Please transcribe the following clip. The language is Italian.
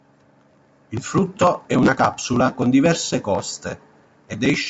Il frutto è una capsula con diverse coste e